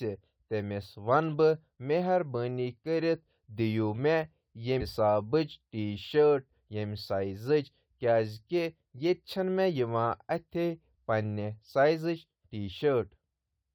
مہربٲنی کٔرِتھ ہاو مےٚ میانہِ سائزٕچ اکھ ٹی شرٹ قمیض۔ مےٚ ہیوٚک نہٕ صحیح سائز لٔبِتھ۔